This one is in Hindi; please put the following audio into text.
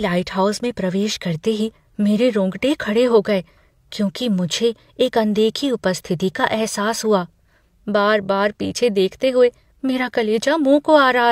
लाइटहाउस में प्रवेश करते ही मेरे रोंगटे खड़े हो गए क्यूंकि मुझे एक अनदेखी उपस्थिति का एहसास हुआ। बार बार पीछे देखते हुए मेरा कलेजा मुँह को आ रहा